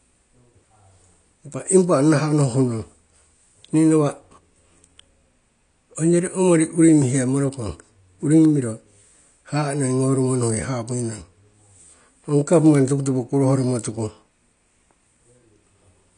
impa, impa ong nahah onohuh nong, ni nawa'a ongyori omori uri mihe morokong, uringi miro haha'a noi ngorumo nuhe hamuinong. ong gavman tokutopo kurohoromo tuku